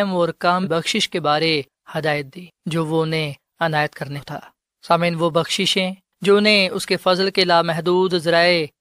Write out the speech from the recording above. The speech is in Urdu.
اور کامل بخشش کے بارے ہدایت دی جو وہ انہیں عنایت کرنے تھا سامعین وہ بخششیں جو انہیں اس کے فضل کے لامحدود ذرائع